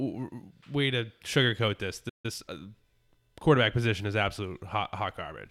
way to sugarcoat this. This uh, quarterback position is absolute hot, hot garbage.